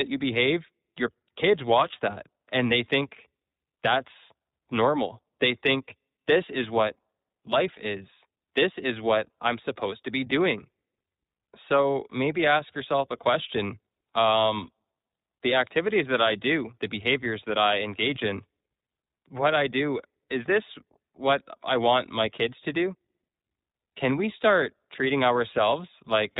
that you behave, your kids watch that and they think that's normal. They think this is what life is. This is what I'm supposed to be doing. So maybe ask yourself a question. Um, the activities that I do, the behaviors that I engage in, what I do, is this what I want my kids to do? Can we start treating ourselves like